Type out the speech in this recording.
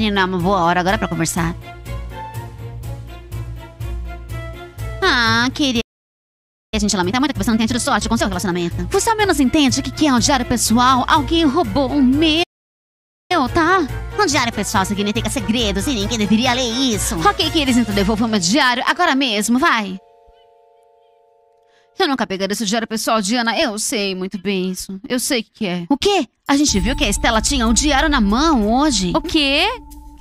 é uma boa hora agora para conversar. Ah, queria, a gente lamenta muito que você não tenha tido sorte com seu relacionamento. Você ao menos entende o que é um diário pessoal? Alguém roubou o meu, tá? Um diário pessoal significa segredos e ninguém deveria ler isso. Ok, que eles então o meu diário agora mesmo, vai. Eu nunca pegaria esse dinheiro pessoal, Diana. Eu sei muito bem isso. Eu sei o que, é. O quê? A gente viu que a Estela tinha um diário na mão hoje. O quê? O que,